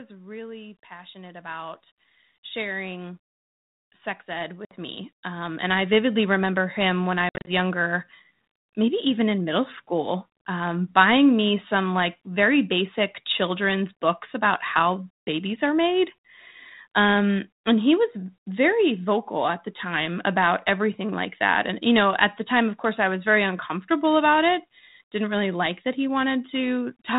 really passionate about sharing sex ed with me um, and i vividly remember him when i was younger maybe even in middle school um, buying me some like very basic children's books about how babies are made. Um, and he was very vocal at the time about everything like that. And, you know, at the time, of course, I was very uncomfortable about it. Didn't really like that he wanted to talk